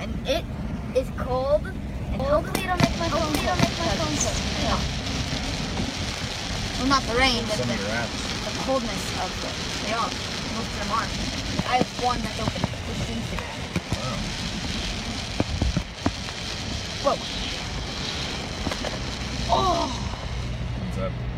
and it is cold, and hopefully it'll make my phone cold because it's pretty hot. Well, not the rain, but the, the, coldness of it. They are. Most of them are. I have one that's open, which is into Whoa. Oh! What's up?